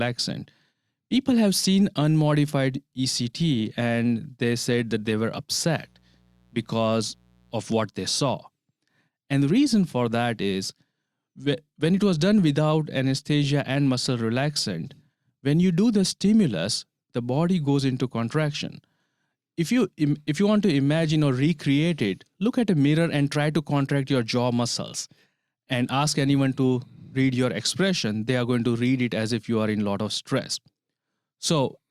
relaxant people have seen unmodified ECT and they said that they were upset because of what they saw. And the reason for that is when it was done without anesthesia and muscle relaxant, when you do the stimulus, the body goes into contraction. If you if you want to imagine or recreate it, look at a mirror and try to contract your jaw muscles and ask anyone to read your expression, they are going to read it as if you are in a lot of stress. So